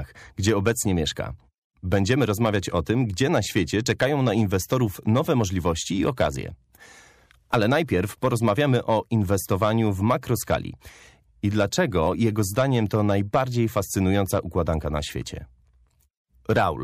gdzie obecnie mieszka. Będziemy rozmawiać o tym, gdzie na świecie czekają na inwestorów nowe możliwości i okazje. Ale najpierw porozmawiamy o inwestowaniu w makroskali i dlaczego jego zdaniem to najbardziej fascynująca układanka na świecie. Raul,